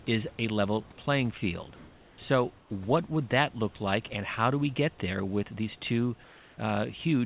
is a level playing field. So, what would that look like, and how do we get there with these two uh, huge